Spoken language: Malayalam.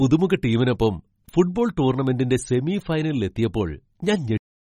പുതുമുഖ ടീമിനൊപ്പം ഫുട്ബോൾ ടൂർണമെന്റിന്റെ സെമി ഫൈനലിലെത്തിയപ്പോൾ ഞാൻ ഞെട്ടിപ്പോയി.